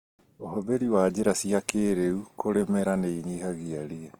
ũhũthĩri wa njĩra cia kĩrĩu cia kũrĩmĩra nĩinyihagia ria